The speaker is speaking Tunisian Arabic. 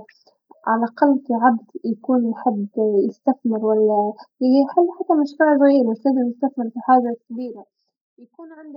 على الأقل كعبد كيكون يحب يستثمر ولا يحل ختى مشروع صغير مش يلزم يستثمر في حاجه كبيرا يكون عنده